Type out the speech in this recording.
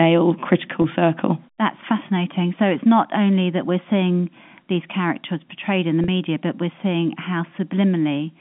male critical circle. That's fascinating. So it's not only that we're seeing these characters portrayed in the media, but we're seeing how subliminally